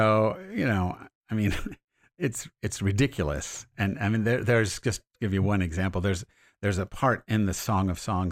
So you know, I mean, it's it's ridiculous. And I mean, there, there's just give you one example. There's there's a part in the Song of Songs